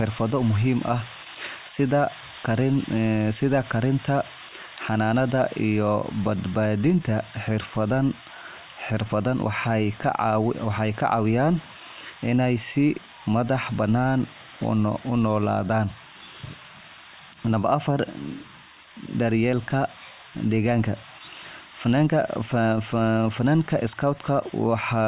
xirfado muhiim ah sida karinta, xanaanada, iyo badbaadinta. Xirfadahan waxay ka caawiyaan inay si madax-bannaan u noolaadaan. 4. Daryeelka Deegaanka Funaanka scouts-ka